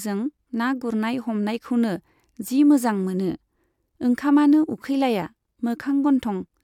ओजों ना गुरनाय हमनायखौनो जि मोजां मोनो। ओंखामानो उखैलाया मोखां गन्थं